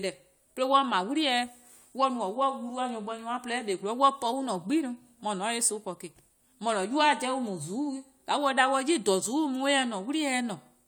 :deh, 'e on 'ble 'wli-eh 'de 'an no :ao' an wlu 'de nyor+ bo nyor+-a :porluh-a kpa 'zorn, an po :an-a' 'gbu+ 'i, mor :on se-eh son 'ble :ke, :an-a' 'nynuu:-a 'jeh on mu :zuku'-' 'weh, :ka on 'ye-a 'da 'de on 'ye-a :zuku' :klaba-a mu eh se :ne 'wli-eh se :ne,